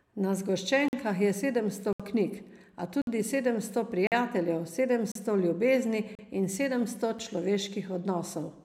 Na zgoščenkah je sedemsto knjig, a tudi sedemsto prijateljev, sedemsto ljubezni in sedemsto človeških odnosov.